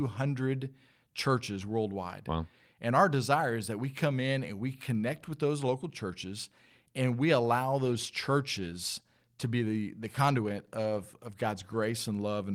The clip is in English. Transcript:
8,200 churches worldwide. Wow. And our desire is that we come in and we connect with those local churches and we allow those churches to be the, the conduit of, of God's grace and love and